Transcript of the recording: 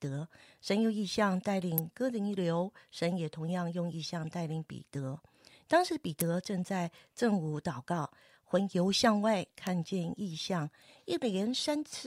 得神用异象带领哥林流，神也同样用异象带领彼得。当时彼得正在正午祷告，魂游向外看见异象，一连三次，